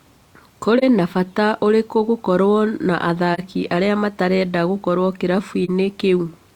Kũrĩ na bata ũrĩkũ gũkorwo na athaki arĩa matarenda gũkorwo kĩrabu-inĩ kĩu?